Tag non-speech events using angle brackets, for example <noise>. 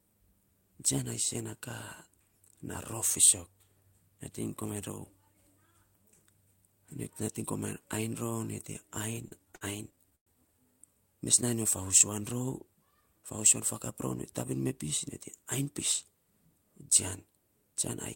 Jian a isen na ka na rof fisok. Nating komamg rou <noise> nating ainy rou nyo te ainy (_)(_) mes nainy nyo favusuan rou, favusuan fakap rou nyo te tabin me pis nyo te ainy pis jian. Jian